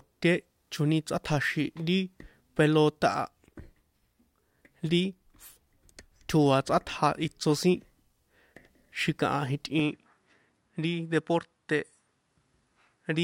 roṭéchoni chrátjaxi̱n ri pelota a ri tjoa̱ chrꞌátja̱ ichro sin xi̱kaha itꞌin ri deporte ri